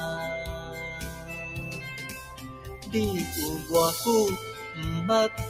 你有多久毋捌